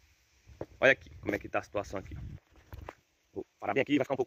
Olha aqui como é que tá a situação aqui, ó. Vou parar bem aqui, vai ficar um pouco